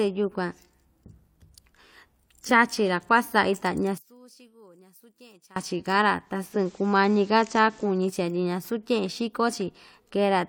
yukuan chachi‑ra ku'a sa'i ta ñasu‑chi kuu ñasu tye'en chachi ka'an‑ra ta sɨɨn kumañi‑ka cha kuñi‑chi ya tyi ñasu tye'en xiko‑chi kee‑ra